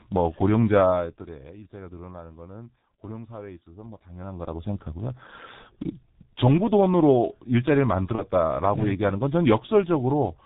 뭐 고령자들의 일자리가 늘어나는 거는 고령 사회에 있어서 뭐 당연한 거라고 생각하고요. 정부 돈으로 일자리를 만들었다라고 네. 얘기하는 건 전 역설적으로